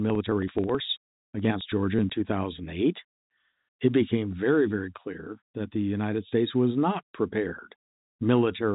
military force against Georgia in 2008, it became very, very clear that the United States was not prepared militarily